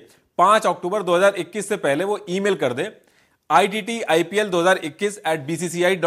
पांच अक्टूबर 2021 से पहले वो ईमेल कर दे I T T I P L दो हजार इक्कीस at B C C I